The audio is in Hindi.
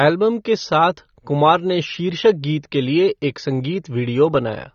एल्बम के साथ, कुमार ने शीर्षक गीत के लिए एक संगीत वीडियो बनाया।